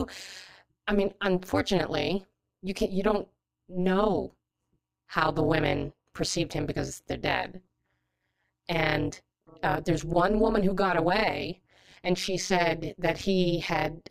I mean, unfortunately, you can you don't know how the women perceived him because they're dead. And uh, there's one woman who got away, and she said that he had